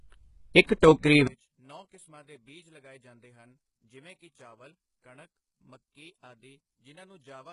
ਇੱਕ ਟੋਕਰੀ ਵਿੱਚ ਨੌਂ ਕਿਸਮਾਂ ਦੇ ਬੀਜ ਲਗਾਏ ਜਾਂਦੇ ਹਨ ਜਿਵੇਂ ਕਿ ਚਾਵਲ, ਕਣਕ, ਮੱਕੀ ਆਦਿ ਜਿਨ੍ਹਾਂ ਨੂੰ ਜਾਵਾ